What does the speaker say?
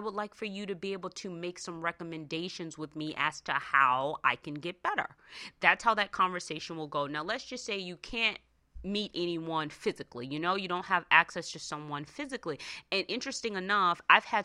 would like for you to be able to make some recommendations with me as to how I can get better. That's how that conversation will go. Now, let's just say you can't meet anyone physically. You know, you don't have access to someone physically. And interesting enough, I've had